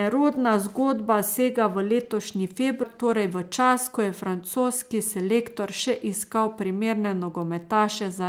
Nerodna zgodba sega v letošnji februar, torej v čas, ko je francoski selektor še iskal primerne nogometaše za